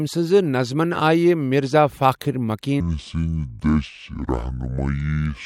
سٕنزٕ نظمن آیہ مِرزا فاخرمكین سندِ دٔسۍ رہنُمٲیی ،